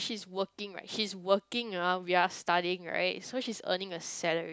she's working right she's working ah we're studying right so she's earning a salary